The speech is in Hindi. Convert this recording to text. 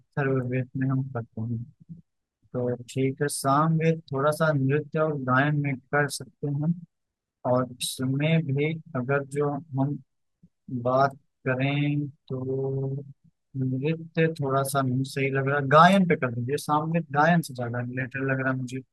अथर्ववेद में हम करते हैं तो ठीक है सामवेद थोड़ा सा नृत्य और गायन में कर सकते हैं और इसमें भी अगर जो हम बात करें तो नृत्य थोड़ा सा नहीं सही लग रहा गायन पे कर दीजिए सामने गायन से ज्यादा रिलेटेड लग रहा है मुझे